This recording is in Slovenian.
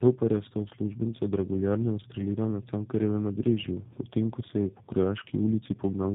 Roparja sta uslužbenca draguljarne ustrelila na Cankarjevem nabrežju, potem ko se je po Krojaški ulici pognal